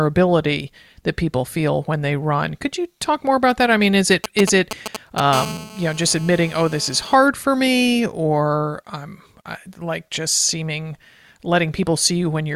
vulnerability that people feel when they run. Could you talk more about that? I mean, is it is it um, you know just admitting, oh, this is hard for me, or um, like just seeming letting people see you when